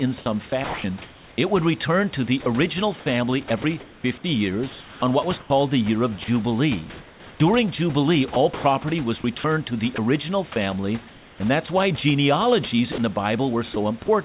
in some fashion, it would return to the original family every 50 years on what was called the year of Jubilee. During Jubilee, all property was returned to the original family, and that's why genealogies in the Bible were so important.